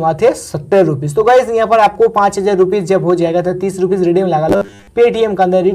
कीमत है सत्तर रुपीज़ तो गाइस यहाँ पर आपको पाँच हज़ार रुपीज़ जब हो जाएगा तो तीस रुपीज़ रिडीम लगा लो पेटीएम का अंदर रिडीम